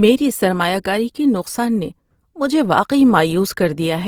میری سرمایہ کاری کے نقصان نے مجھے واقعی مایوس کر دیا ہے۔